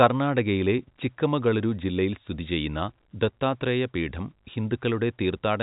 കർണാടകയിലെ ചിക്കമഗളൂരു ജില്ലയിൽ സ്ഥിതി ചെയ്യുന്ന ദത്താത്രേയ പീഠം ഹിന്ദുക്കളുടെ തീർത്ഥാടന